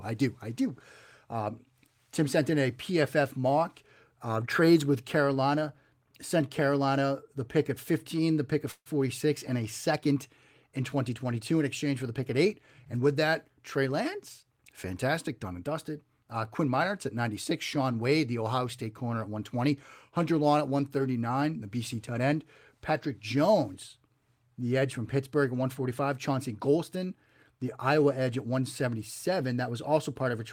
I do. I do. Um, Tim sent in a PFF mock, uh, trades with Carolina, sent Carolina the pick at 15, the pick at 46, and a second in 2022 in exchange for the pick at eight. And with that, Trey Lance, fantastic, done and dusted. Uh, Quinn Meinerz at 96, Shaun Wade, the Ohio State corner at 120, Hunter Long at 139, the BC tight end, Patrick Jones, the edge from Pittsburgh at 145, Chauncey Golston, the Iowa edge at 177. That was also part of a